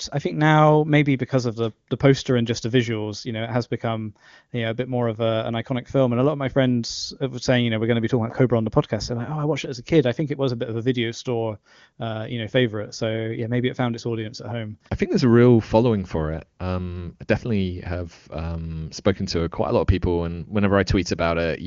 I think now maybe because of the the poster and just the visuals, you know, it has become you know a bit more of a, an iconic film. And a lot of my friends were saying, you know, we're going to be talking about Cobra on the podcast. They're like, oh, I watched it as a kid. I think it was a bit of a video store, uh, you know, favorite. So yeah, maybe it found its audience at home. I think there's a real following for it. Um, I definitely have um, spoken to quite a lot of people, and whenever I tweet about it,